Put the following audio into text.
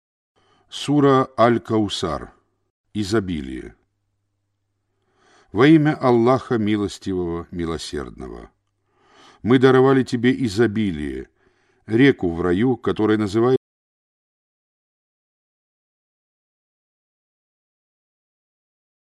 Сура Аль-Каусар. Изобилие. Во имя Аллаха Милостивого, Милосердного. Мы даровали тебе изобилие, реку в раю, которая называется